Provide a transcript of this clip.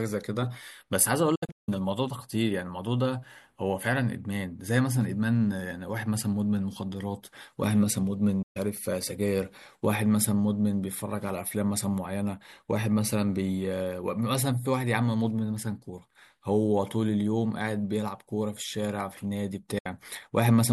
حاجة زي كده بس عايز أقول لك إن الموضوع ده خطير يعني الموضوع ده هو فعلا إدمان زي مثلا إدمان يعني واحد مثلا مدمن مخدرات واحد مثلا مدمن عارف آه، سجاير واحد مثلا مدمن بيتفرج على أفلام مثلا معينة واحد مثلا بي آه، و- مثلا في واحد يا عم مدمن مثلا كورة هو طول اليوم قاعد بيلعب كورة في الشارع في النادي بتاع واحد مثلا